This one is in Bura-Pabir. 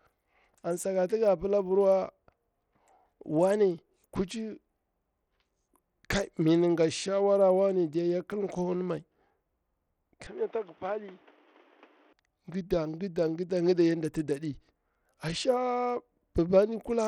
an sakati nga pila apirwa wanne kuchi kai mi in nga shawara wanne diya ya ƙil kwangin mai, kamnya tsak palingida gida yadda ti tsa ɗi, asha babari kula